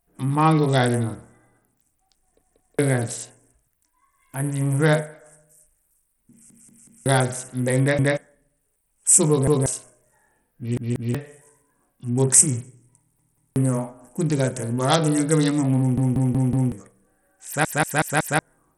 mmaangu gaaji ma, blimbir gaaj, a fnjiŋni fe, bwentele gaaj mbentde, gsubi gaaj, gleende, mbogsi, a waatin yo, bari ge biñaŋ nwomi gdúba, gima nsiten bo, fŧabñi gaaj,